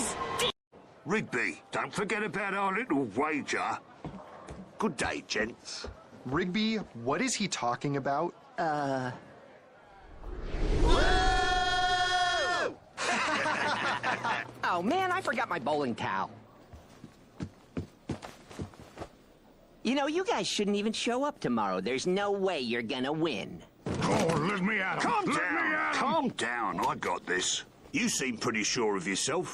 Rigby, don't forget about our little wager. Good day, gents. Rigby, what is he talking about? Uh. Whoa! oh man, I forgot my bowling towel. You know, you guys shouldn't even show up tomorrow. There's no way you're gonna win. Oh, let me out! Calm let down! Calm down, I got this. You seem pretty sure of yourself.